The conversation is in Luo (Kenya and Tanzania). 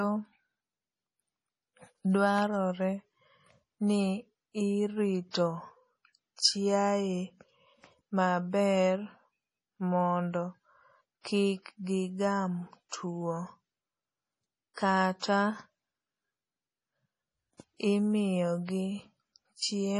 dwarore ni irito chiaye maber mondo kik gigam tuo kata imiyo gi chiemo